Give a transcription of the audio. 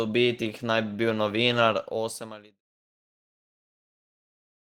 ubitih naj bi bil novinar, osem ali devet naj bi jih bilo vojakov.